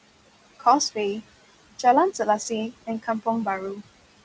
Causeway Jalan Selaseh and Kampong Bahru